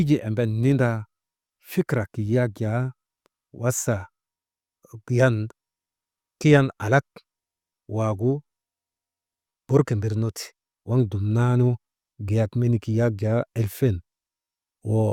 kijii emben nindaa, fikirak yak jaa wasa «hesitation» Kiyan alak waagu bur kimbirnuti waŋ dumnaanu kayak menik yak jaa elfen